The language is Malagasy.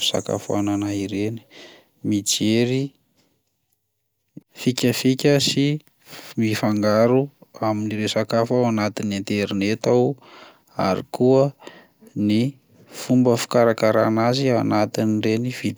fisakafoanana ireny: mijery fikafika sy ny fangaro amin'le sakafo ao anatin'ny aterneto aho ary koa ny fomba fikarakarana azy anatin'ireny